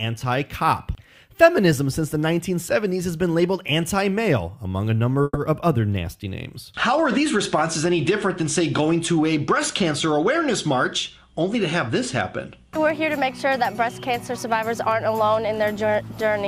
anti cop. Feminism since the 1970s has been labeled anti male, among a number of other nasty names. How are these responses any different than, say, going to a breast cancer awareness march only to have this happen. We're here to make sure that breast cancer survivors aren't alone in their journey